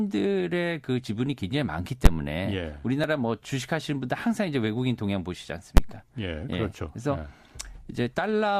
외국인들의 그 지분이 굉장히 많기 때문에 예. 우리나라 뭐 주식 하시는 분들 항상 이제 외국인 동향 보시지 않습니까? 예, 예. 그렇죠. 그래서 이제 달러